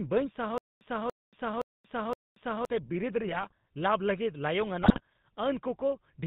ᱵᱟᱹᱧ ᱥᱟᱦᱟᱣ ᱠᱟᱛᱮ ᱵᱤᱨᱤᱫ ᱨᱮᱭᱟᱜ ᱞᱟᱵᱷ ᱞᱟᱹᱜᱤᱫ ᱞᱟᱭᱚᱝ ᱟᱱᱟᱜ ᱟᱹᱱ ᱠᱚᱠᱚ